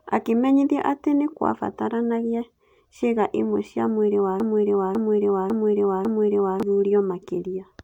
"Akĩmenyithio atĩ nĩ kwabataranagia ciĩga imwe cia mwĩrĩ wake ithuthurĩrio makĩria.